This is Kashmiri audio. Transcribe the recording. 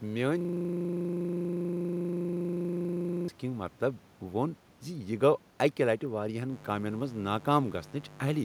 میٲنۍ ٹاسکنگ مطلب وُن زِ یہ گو اکہ لٹہ واریاہن کامین منز ناکام گژھنٕچ اہلیت